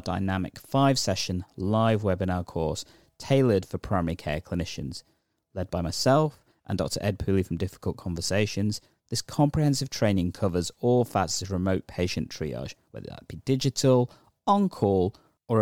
dynamic five session live webinar course tailored for primary care clinicians. Led by myself and Dr. Ed Pooley from Difficult Conversations, this comprehensive training covers all facets of remote patient triage, whether that be digital, on call, or